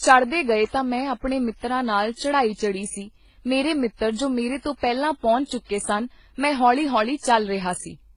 ਚੜ੍ਹਦੇੇ ਗਏ ਤਾਂ ਮੈਂ ਆਪਣੇ ਮਿੱਤਰਾਂ ਨਾਲ ਚੜ੍ਹਾਈ ਚੜ੍ਹੀ ਸੀ ਮੇਰੇ ਮਿੱਤਰ ਜੋ ਮੇਰੇ ਤੋਂ ਪਹਿਲਾਂ ਪਹੁੰਚ ਚੁੱਕੇ ਸਨ ਮੈਂ ਹੌਲ਼ੀ ਹੌਲ਼ੀ ਚੱਲ ਰਿਹਾ ਸੀ।